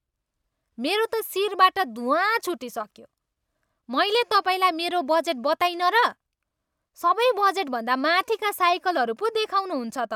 मेरो त शिरबाट धुवाँ छुटिसक्यो। मैले तपाईँलाई मेरो बजेट बताइनँ र? सबै बजेटभन्दा माथिका साइकलहरू पो देखाउनुहुन्छ त?